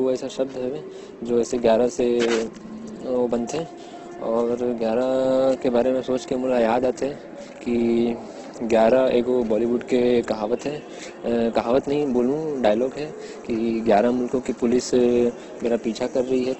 मोके। ग्यारह मुल्खों के पोलिसयो नही पकड़ पाइस। अउ कुछ तो संख्या ग्यारह से मोके